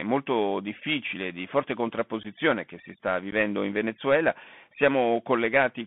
molto difficile, di forte contrapposizione che si sta vivendo in Venezuela. Siamo collegati